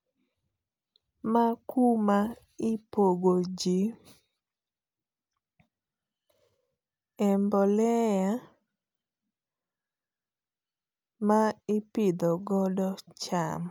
ma kuma ipogo ji e mboleya ma ipidho godo cham